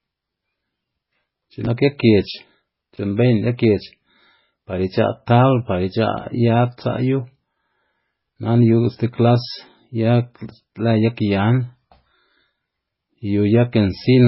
X̱̱i'k nak yag gec̲h̲ c̲h̲unnbeyná yag gec̲h̲, par ic̲h̲a' tabl par ic̲h̲a' yag tsa' yu, nana yuga sti klas yag lë yag yan, yu yag ensino,